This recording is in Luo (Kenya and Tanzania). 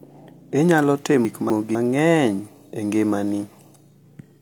Inyalo timo gik mang’eny e ngimani.